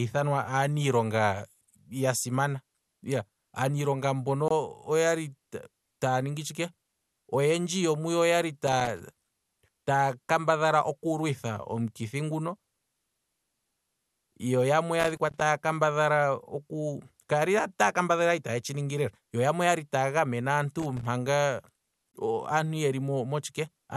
ithanwa aanilonga yasimana, aaniilonga mbono oyali taya ningi tshike, oyendji yomuyo oyali taa- taa kambadhala oku lwitha omukithi nguno, yo yamwe oyaadhika taya kambadhala, ka yali taa kambadhala kwali taa tshiningile, yo yamwe oyali taa gamene aantu yeli motshike,